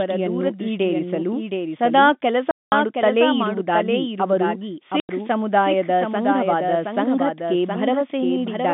ದೂರದೃಷ್ಟಿಯನ್ನು ಈಡೇರಿಸಲು ಸದಾ ಕೆಲಸ ಮಾಡುತ್ತಲೇ ಇರುವುದಾಗಿ ಅವರು ಸಿಖ್ ಸಮುದಾಯದ ಸಂಘವಾದ ಸಂಘತ್ ಗೆ ಭರವಸೆ ನೀಡಿದ್ದಾರೆ.